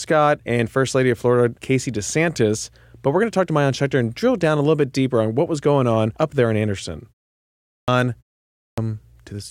Scott and First Lady of Florida, Casey DeSantis, but we're going to talk to Maayan Schechter and drill down a little bit deeper on what was going on up there in Anderson. Maayan, welcome to the